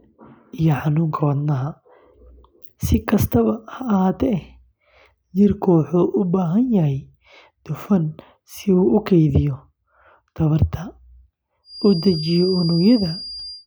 iyo xanuunka wadnaha. Si kastaba ha ahaatee, jirku wuxuu u baahan yahay dufan si uu u kaydiyo tamarta, u dajiyo unugyada,